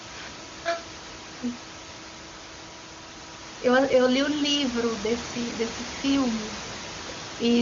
Eu, eu li o livro desse, desse filme, e